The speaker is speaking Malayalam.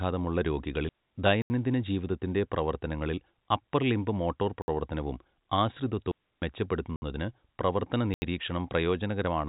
രോഗികളിൽ ദൈനംദിന ജീവിതത്തിന്റെ പ്രവർത്തനങ്ങളിൽ അപ്പർ ലിംബ് മോട്ടോർ പ്രവർത്തനവും ആശ്രിതത്വവും മെച്ചപ്പെടുത്തുന്നതിന് പ്രവർത്തന നിരീക്ഷണം പ്രയോജനകരമാണെന്ന്